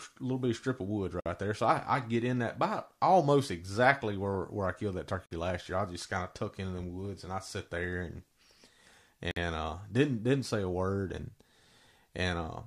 little bit of strip of woods right there. So I, I get in that about almost exactly where, where I killed that turkey last year. I just kind of tuck into the woods and I sit there and and uh, didn't didn't say a word and and uh,